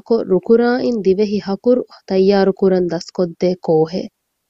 ރުކުރާއިން ދިވެހިހަކުރު ތައްޔާރުކުރަން ދަސްކޮށްދޭ ކޯހެއް